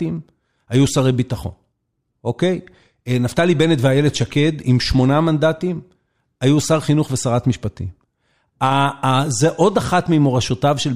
היו שרי ביטחון. אוקיי? אה, נפתלי בנט ואיילת שקד, עם שמונה מנדטים, היו שר חינוך ושרת משפטים. זה עוד אחת ממורשותיו של